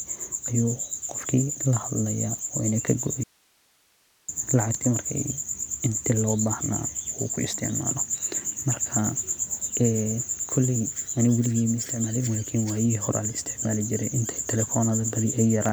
ayu kuhadlaya weyna kagoeysa marku isticmalo. Kooley aniga maisticmalin lakin wayihi hore aya laisticmsli jire intey telefonada